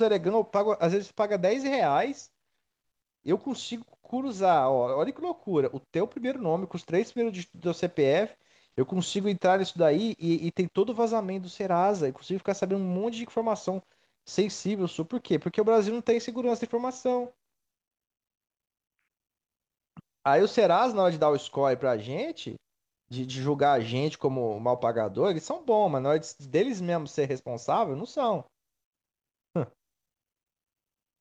Telegram, eu pago, às vezes paga dez reais eu consigo cruzar, ó, olha que loucura. O teu primeiro nome, com os três primeiros dígitos do teu CPF, eu consigo entrar nisso daí e, e tem todo o vazamento do Serasa. Eu consigo ficar sabendo um monte de informação sensível sua. Por quê? Porque o Brasil não tem segurança de informação. Aí o Serasa, na hora de dar o score pra gente, de, de julgar a gente como mal pagador, eles são bons, mas na hora de- deles mesmos ser responsável, não são.